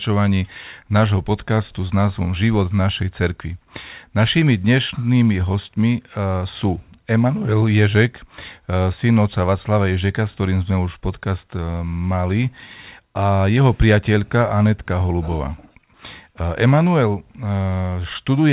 pokračovaní nášho podcastu s názvom Život v našej cerkvi. Našimi dnešnými hostmi eh, sú Emanuel Ježek, eh, syn oca Václava Ježeka, s ktorým sme už podcast eh, mali, a jeho priateľka Anetka Holubová. Eh, Emanuel eh, študuje